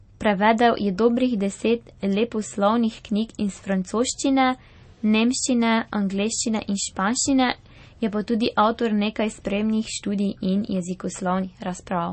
Prevedel je dobrih deset leposlovnih knjig iz francoščine, nemščine, angleščine in španščine, je pa tudi avtor nekaj spremnih študij in jezikoslovnih razprav.